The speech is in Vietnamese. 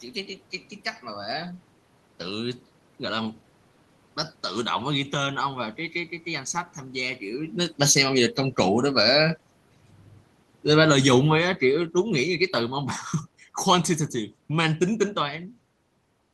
cái cái cái cái, cái cách mà bả tự gọi là nó tự động nó ghi tên ông vào cái cái cái cái danh sách tham gia kiểu nó, nó xem ông như là công cụ đó bả để bả lợi dụng vậy á kiểu đúng nghĩa như cái từ mà ông bảo quantitative mang tính tính toán